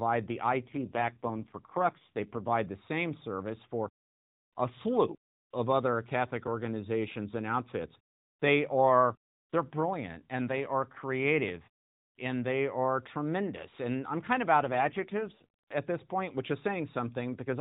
provide the IT backbone for Crux. They provide the same service for a slew of other Catholic organizations and outfits. They are they're brilliant and they are creative and they are tremendous. And I'm kind of out of adjectives at this point, which is saying something because